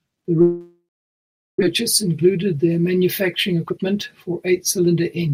The purchase included their manufacturing equipment for eight-cylinder